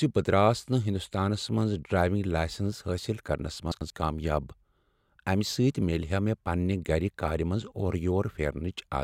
ز بہٕ دراس نہٕ ہندوستانس منٛز ڈرایونگ لایسنس حٲصل کرنس منز کامیاب۔ امہ سۭتۍ میلہ ہا مےٚ پننہ گرٕ کارِ منز اورہ یور پھیرنچ